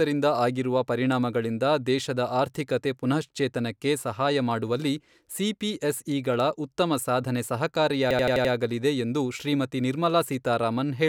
ಆಗಿರುವ ಪರಿಣಾಮಗಳಿಂದ ದೇಶದ ಆರ್ಥಿಕತೆ ಪುನಃಶ್ಚೇತನಕ್ಕೆ ಸಹಾಯ ಮಾಡುವಲ್ಲಿ ಸಿಪಿಎಸ್ಇಗಳ ಉತ್ತಮ ಸಾಧನೆ ಸಹಕಾರಿಯಾಗಲಿದೆ ಎಂದು ಶ್ರೀಮತಿ ನಿರ್ಮಲಾ ಸೀತಾರಾಮನ್